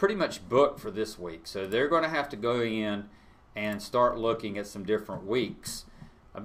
pretty much booked for this week. So they're going to have to go in and start looking at some different weeks I've